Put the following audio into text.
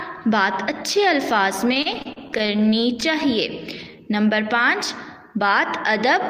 बात अच्छे अल्फाज में करनी चाहिए नंबर पाँच बात अदब